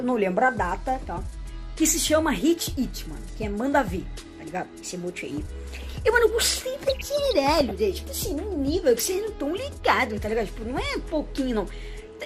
não lembro a data, tá? Que se chama Hit It, mano. Que é manda ver, tá ligado? Esse emote aí. Eu, mano, gostei pra caralho, gente. Tipo assim, num nível que vocês não estão ligados, tá ligado? Tipo, não é pouquinho, não.